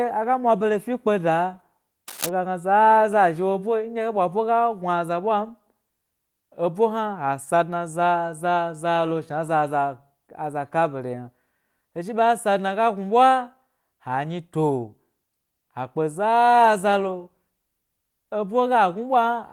aga mwa bare fi e kpelda, hega gna za za wo zhi wo boe, nɗye hoe bwa ebwe ga gnu aza ɓwan, ebwe hna ha sa dna za za za ho shna za za aza ka bare yna, he zhi ɓa sa dna ga gnu ɓwa ha enyi to ha kpe zaza lo, ebwe ga gnu ɓwan